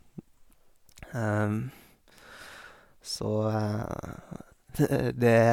Så det...